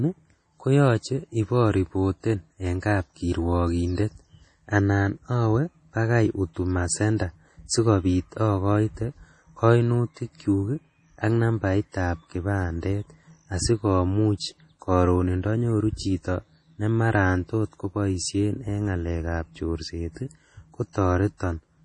ii koyoche ibo repoten en kap kirwokindet anan owe bakai HUDUMA center sikobit okoite koinutikyuk ak nambaitab kipandet asikomuch koron indonyoru chito nemaran tot koboishen en ngalèkab chorset ii, kotoreton